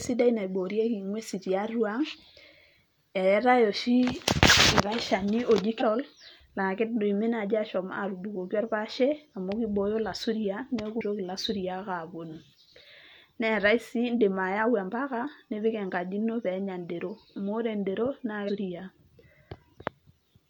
sidai naiboorieki ngwesin tiatua ang eetae oshi likae shani loji kerol naa kidimi naji ashom atubukoki orpaashe amu kibooyo ilaisuriaak neeku mitoki ilasuriaak aponu. Neetae sii indim ayau empaka , nipik enkaji ino peenya in`dero , amuore in`dero naa ilaisuriaak .